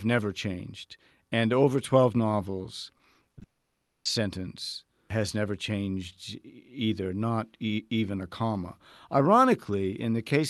never changed. And over 12 novels, sentence has never changed either, not e- even a comma. Ironically, in the case